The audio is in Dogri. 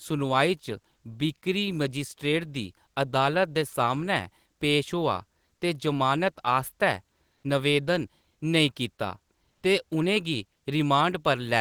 सुनवाई च बिक्करी मजिस्ट्रेट दी अदालत दे सामनै पेश होआ, ते ज़मानत आस्तै नवेदन नेईं कीता, ते उʼनें गी रिमांड पर